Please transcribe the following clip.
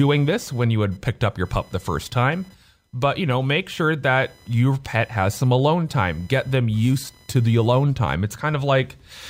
doing this when you had picked up your pup the first time, but you know, make sure that your pet has some alone time. Get them used to the alone time. It's kind of like